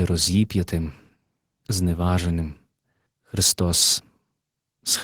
розіп'ятим, зневаженим, Христос,